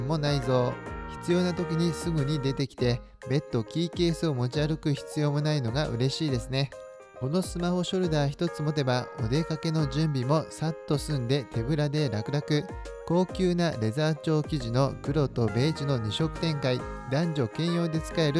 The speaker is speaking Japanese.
ンも内蔵必要な時にすぐに出てきて別途キーケースを持ち歩く必要もないのが嬉しいですねこのスマホショルダー1つ持てばお出かけの準備もさっと済んで手ぶらで楽々高級なレザー調生地の黒とベージュの2色展開男女兼用で使え